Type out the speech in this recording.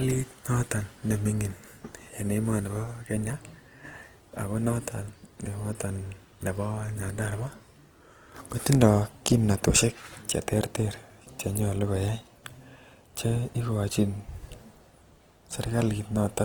Serkalit noton nemingin en emoni bo Kenya noton nebo nyandarua ko tindoi kimnatosiek Che terter Che nyolu ko yai Che igochin serkalit noton